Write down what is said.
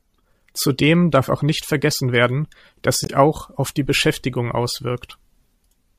Zudem darf auch nicht vergessen werden, dass auch auf die Beschäftigung auswirkt.